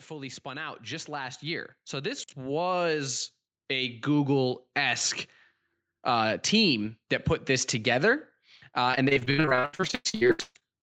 fully spun out just last year. So this was a Google esque uh, team that put this together, uh, and they've been around for six years